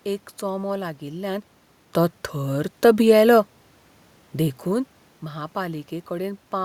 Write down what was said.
एक चोमो लागिल्ल्यान तो थर्त भियेल्लो. देखून म्हापालिकेकडेन